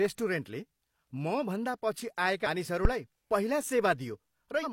रेस्टुरेन्टले मभन्दा पछि आएका मानिसहरूलाई पहिला सेवा दियो र